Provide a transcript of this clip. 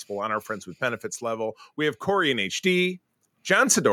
possible on our Friends with Benefits level. We have Corey in HD, John Sidorf,